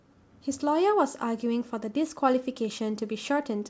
his lawyer was arguing for the disqualification to be shortened